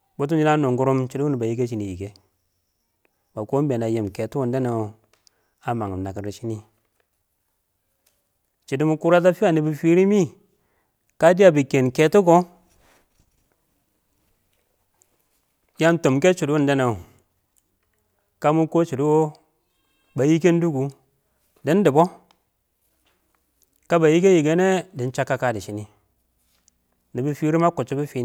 bʊtʊnsɪn ə nʊnkʊrʊm shɪ dɪ wʊnʊ bə yɪkɛ shɪnɛ yɪkɛ mə kom ɪn bɛn ə yɪm kɛtʊ wɪdɛnɛ ə məng nəkɪr dɪ sɦonɪ nɛ sɪdɪ mʊ kɔrətʊ ə fɪyə nɪ bɪ shɪrɪ nɪ kə dɪyə bɪ ke̱n kɛtɔ kɔ yən tɔm kɛ sɪrɪ wɪndɛnɛ kə mʊ kɔ bə yɪnkɛndɪkʊ dɛn dɪbɔ kə bə yɪkɛn yɪkɛ dɪn chən kəkə nɪbɪ fɪrən ə kʊccɪbʊ fɪnɪ.